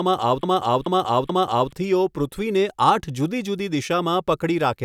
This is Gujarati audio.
હાથીઓ પૃથ્વીને આઠ જુદી જુદી દિશામાં પકડી રાખે